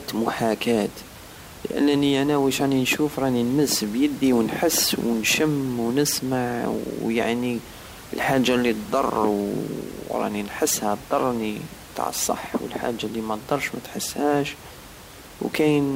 محاكات لانني وش راني نشوف راني نمس بيدي ونحس ونشم ونسمع ويعني الحاجة الضر و راني نحسها الضرني تع الصح والحاجة الي ماضرش ماتحسهاش وكاين